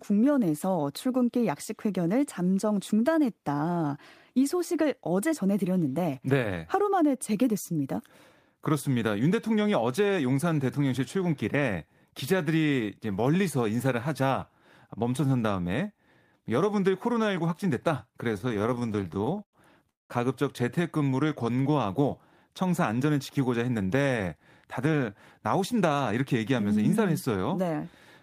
국면에서 출근길 약식 회견을 잠정 중단했다. 이 소식을 어제 전해드렸는데 네. 하루 만에 재개됐습니다. 그렇습니다. 윤 대통령이 어제 용산 대통령실 출근길에 기자들이 이제 멀리서 인사를 하자 멈춰선 다음에 여러분들 코로나19 확진됐다. 그래서 여러분들도 가급적 재택근무를 권고하고 청사 안전을 지키고자 했는데 다들 나오신다 이렇게 얘기하면서 음. 인사를 했어요. 네.